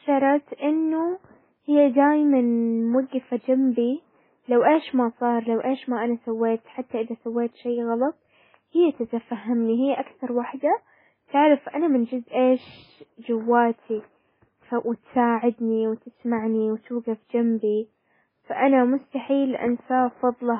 اثرت؟ انه هي دايما موقفة جنبي، لو ايش ما صار، لو ايش ما انا سويت، حتى اذا سويت شيء غلط. هي تتفهمني، هي اكثر وحدة تعرف انا من جد ايش جواتي، وتساعدني، وتسمعني، وتوقف جنبي، فانا مستحيل انساه فضلها